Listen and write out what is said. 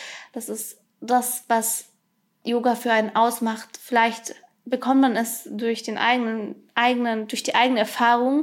Das ist das, was Yoga für einen ausmacht. Vielleicht bekommt man es durch den eigenen, eigenen, durch die eigene Erfahrung.